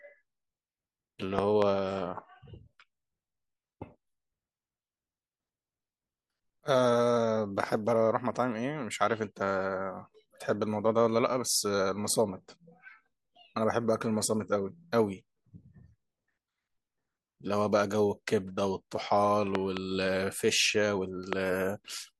اللي هو أه بحب اروح مطاعم ايه مش عارف انت بتحب الموضوع ده ولا لا بس آه، المصامت انا بحب اكل المصامت قوي قوي اللي هو بقى جو الكبده والطحال والفشه وال-